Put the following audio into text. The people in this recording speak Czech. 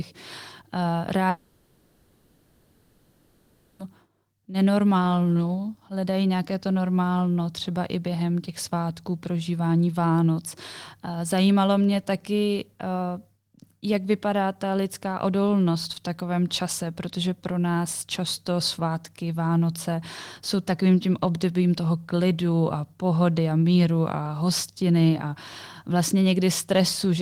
uh, ráda nenormálnu, hledají nějaké to normálno, třeba i během těch svátků, prožívání Vánoc. Eh, zajímalo mě taky eh, jak vypadá ta lidská odolnost v takovém čase, protože pro nás často svátky, Vánoce jsou takovým tím obdobím toho klidu a pohody a míru a hostiny a vlastně někdy stresu, že